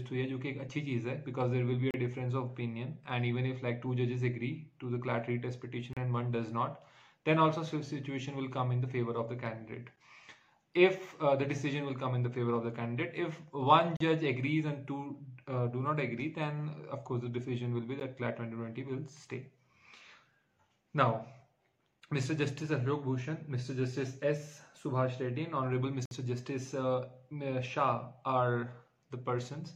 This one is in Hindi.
हुई है जो कि एक अच्छी चीज़ है because there will be a difference of opinion and even if like two जजेस agree to the CLAT retest petition and one does not then also situation will come in the favour of the candidate if uh, the decision will come in the favor of the candidate if one judge agrees and two uh, do not agree then of course the decision will be that CLAT 2020 will stay now Mr. Justice Ashok Bhushan, Mr. Justice S. Subhash Reddy and Honorable Mr. Justice uh, Shah are the persons